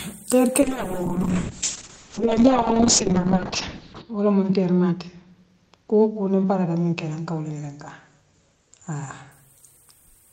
Teere kiliŋ lebe mbulu fulaŋjawoo muŋ sii n'namaati woolemu n'teeremaati kuoo kuu miŋ pareta miŋ keela nka woole ňiniŋka haa. woo kaŋ bee kaa woo ňaama.